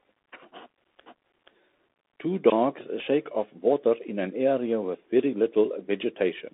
Two dogs shake off water in an area with very little vegetation.